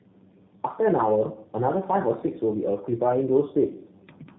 after an hour another five or six will be occupying those beds